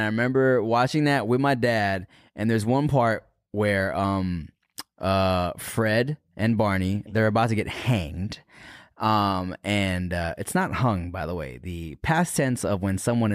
I remember watching that with my dad and there's one part where um, uh, Fred and Barney they're about to get hanged um, and uh, it's not hung, by the way. The past tense of when someone